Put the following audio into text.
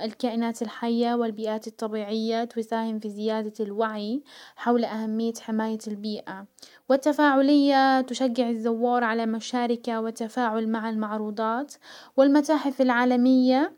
الكائنات الحية والبيئات الطبيعية تساهم في زيادة الوعي حول اهمية حماية البيئة، والتفاعلية تشجع الزوار على مشاركة وتفاعل مع المعروضات، والمتاحف العالمية